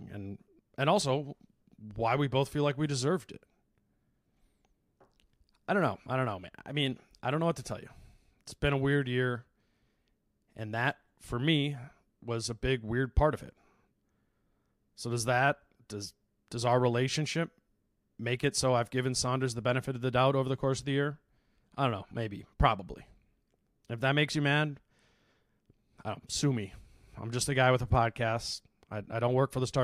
and, and also why we both feel like we deserved it. I don't know. I don't know, man. I mean, I don't know what to tell you. It's been a weird year. And that, for me, was a big weird part of it. So does that does does our relationship make it so I've given Saunders the benefit of the doubt over the course of the year? I don't know, maybe, probably. If that makes you mad, I don't sue me. I'm just a guy with a podcast. I, I don't work for the Star